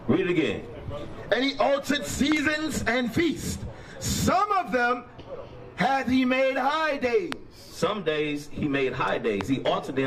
Read it again. And he altered seasons and feasts. Some of them hath he made high days. Some days he made high days. He altered them